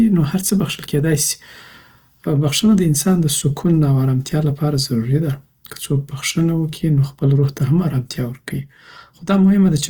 نو هر څه بخښل کېدی شي. بخښنه د انسان د سکون او ارامتیا لپاره ضروری ده. که څوک بخښنه وکړي، نو خپله روح ته هم ارامتیا ورکوي. خو دا هم مهمه ده چې